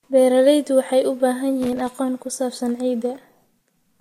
Beeralayda waxay u baahan yihiin aqoon ku saabsan ciidda.